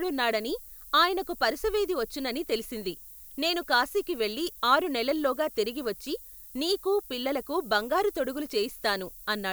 సిద్ధుడున్నాడనీ, ఆయనకు పరుసవేది వచ్చుననీ తెలిసింది. నేను కాశీకి వెళ్ళి ఆరు నెలల్లోగా తిరిగి వచ్చి నీకూ, పిల్లలకూ బంగారు తొడుగులు చేయిస్తాను! అన్నాడు.